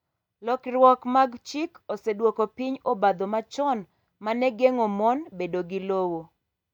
Lokiruok mag chik osedwoko piny obadho machon ma ne geng’o mon bedo gi lowo .